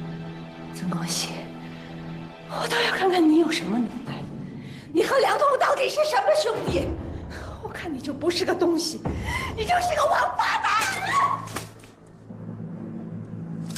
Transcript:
曾光熙，我倒要看看你有什么能耐，你和梁栋到底是什么兄弟？我看你就不是个东西，你就是个王八蛋。